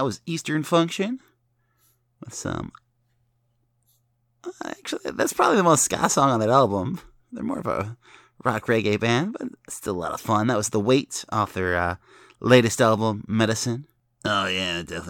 was Eastern Function with some. Uh, actually, that's probably the most ska song on that album. They're more of a rock reggae band, but still a lot of fun. That was The Weight off their uh, latest album, Medicine. Oh, yeah, it definitely